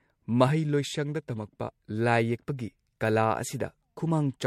ꯃꯍꯩ ꯂꯣꯏꯁꯪꯗ ꯇꯝꯃꯛꯄ ꯂꯥꯢ ꯌꯦꯛꯄꯒꯤ ꯀꯂꯥ ꯑꯁꯤꯗ ꯈꯨꯃꯥꯡ